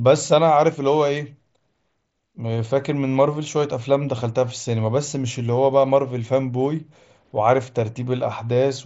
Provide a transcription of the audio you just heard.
بس انا عارف اللي هو ايه فاكر من مارفل شوية افلام دخلتها في السينما بس مش اللي هو بقى مارفل فان بوي وعارف ترتيب الاحداث